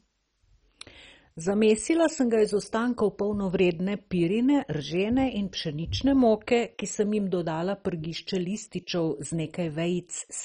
Zamesila sem ga iz ostankov polnovredne pirine, ržene in pšenične moke, ki sem jim dodala prgišče lističev z nekaj vejic